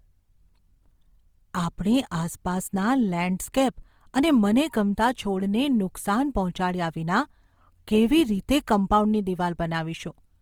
આપણે આસપાસના લેન્ડસ્કેપ અને મને ગમતા છોડને નુકસાન પહોંચાડ્યા વિના કેવી રીતે કમ્પાઉન્ડની દિવાલ બનાવીશું